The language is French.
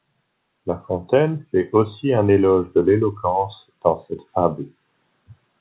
La Fontaine fait aussi un éloge de l'éloquence dans cette fable.